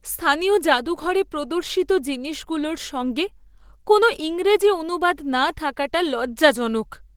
স্থানীয় জাদুঘরে প্রদর্শিত জিনিসগুলোর সঙ্গে কোনও ইংরেজি অনুবাদ না থাকাটা লজ্জাজনক।